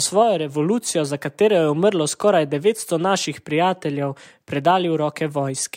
svojo revolucijo, za katero je umrlo skoraj devetsto naših prijateljev, predali v roke vojske.